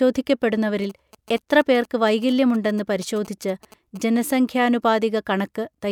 പരിശോധിക്കപ്പെടുന്നവരിൽ എത്ര പേർക്ക് വൈകല്യമുണ്ടെന്ന് പരിശോധിച്ച് ജനസംഖ്യാനുപാതിക കണക്ക്